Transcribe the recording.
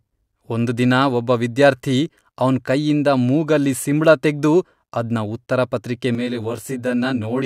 ಒಂದ್ ದಿನ ಒಬ್ಬ ವಿದ್ಯಾರ್ಥಿ ಅವ್ನ್ ಕೈಯಿಂದ ಮೂಗಲ್ಲಿ ಸಿಂಬ್ಳ ತೆಗ್ದು ಅದ್ನ ಉತ್ತರ ಪತ್ರಿಕೆ ಮೇಲೆ ಒರ್ಸಿದ್ದನ್ನ